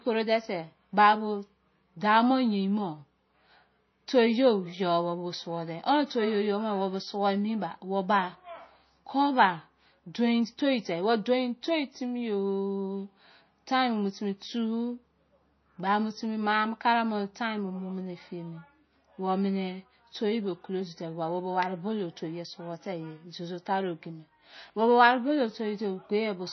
koro dẹ sẹ ba nẹmi dạu mọ yein mọ tẹ yọu, yọu bọ sudẹ omẹ tu yoyo me you dọ suwu imẹ ba, ọ ba dein tẹ timi o, time mu timi z ba mu timi mam kẹrẹ mọ time wu menẹ tẹ bọ close dẹ gba wu bo ware bulou te suwu dẹ suzu tare ogẹ wu bọ ware bulou sudẹ,